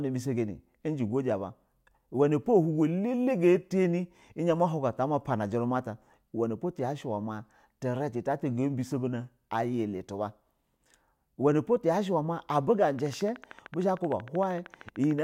da ubɛsa gani injɛ gaji baji ba uwɛ nɛpo ko dugo elɛlɛ ga tanɛ mahuga ama pana ujuru ma ata uwenpo trɛci ta ta ga buso gana in a ya ule tuba, wenpo abu ga jɛsh how iyɛ